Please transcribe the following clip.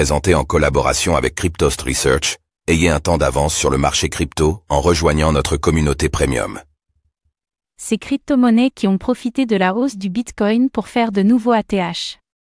présentée en collaboration avec Cryptost Research. Ayez un temps d'avance sur le marché crypto en rejoignant notre communauté premium. Ces crypto-monnaies qui ont profité de la hausse du Bitcoin pour faire de nouveaux ATH.